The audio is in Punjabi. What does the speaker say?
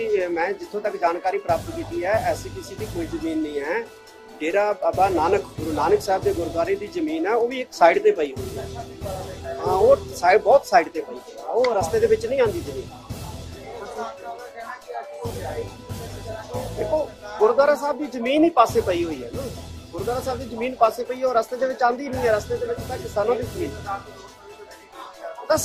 ਮੈਂ ਜਿੱਥੋਂ ਤੱਕ ਜਾਣਕਾਰੀ ਪ੍ਰਾਪਤ ਕੀਤੀ ਹੈ ਐਸਸੀਪੀਸੀ ਦੀ ਕੋਈ ਜ਼ਮੀਨ ਨਹੀਂ ਹੈ ਡੇਰਾ ਬਾਬਾ ਨਾਨਕ ਗੁਰੂ ਨਾਨਕ ਸਾਹਿਬ ਦੇ ਗੁਰਦੁਆਰੇ ਦੀ ਜ਼ਮੀਨ ਹੈ ਉਹ ਵੀ ਇੱਕ ਸਾਈਡ ਤੇ ਪਈ ਹੋਈ ਹੈ ਹਾਂ ਉਹ ਸਾਈਡ ਬਹੁਤ ਸਾਈਡ ਤੇ ਪਈ ਹੈ ਉਹ ਰਸਤੇ ਦੇ ਵਿੱਚ ਨਹੀਂ ਆਂਦੀ ਜ਼ਮੀਨ ਦੇਖੋ ਗੁਰਦੁਆਰਾ ਸਾਹਿਬ ਦੀ ਜ਼ਮੀਨ ਹੀ ਪਾਸੇ ਪਈ ਹੋਈ ਹੈ ਨਾ ਗੁਰਦੁਆਰਾ ਸਾਹਿਬ ਦੀ ਜ਼ਮੀਨ ਪਾਸੇ ਪਈ ਹੈ ਔਰ ਰਸਤੇ ਦੇ ਵਿੱਚ ਆਂਦੀ ਨਹੀਂ ਹੈ ਰਸਤੇ ਦੇ ਵਿੱਚ ਤਾਂ ਕਿਸਾਨਾਂ ਦੀ ਜ਼ਮੀਨ ਤਾਂ